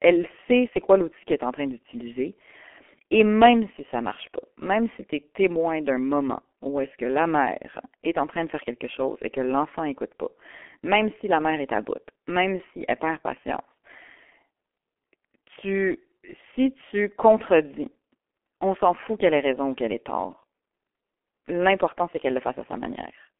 elle sait c'est quoi l'outil qu'elle est en train d'utiliser. Et même si ça marche pas, même si tu es témoin d'un moment où est-ce que la mère est en train de faire quelque chose et que l'enfant n'écoute pas, même si la mère est à bout, même si elle perd patience, tu, si tu contredis, on s'en fout qu'elle ait raison ou qu'elle ait tort. L'important, c'est qu'elle le fasse à sa manière.